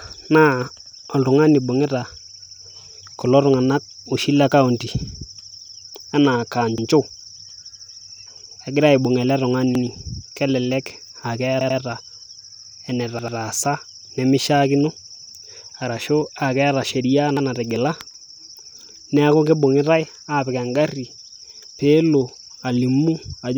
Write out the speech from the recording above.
naa oltungani ibung'ita kulo tung'anak oshi le county anaa kanjo. egira aibung' ele tung'ani, aa keeta ene taasa nemeishakino, arashu aakeeta sheria natigila, neeku kinung'itae aapik egari pee elo alimu ajo